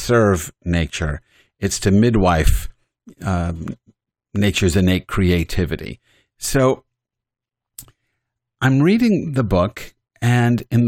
serve nature, it's to midwife um, nature's innate creativity. So I'm reading the book, and in